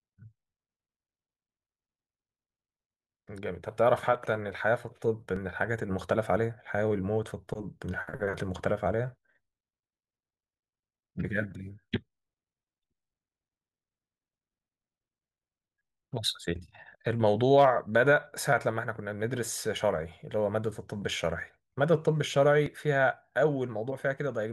جميل طب تعرف حتى إن الحياة في الطب من الحاجات المختلف عليها الحياة والموت في الطب من الحاجات المختلف عليها بجد بص يا سيدي الموضوع بدأ ساعة لما احنا كنا بندرس شرعي اللي هو مادة الطب الشرعي مادة الطب الشرعي فيها أول موضوع فيها كده diagnosis